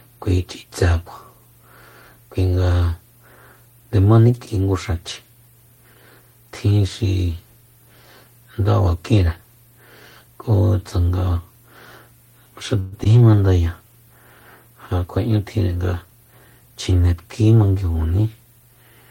Kui ch'itsekua kui nga nde ma nik'i nguxachi tjin xi nda bakinre ku tsanga xatíji mandaya ja kjua'ñutjinre nga chjine tki manguijuní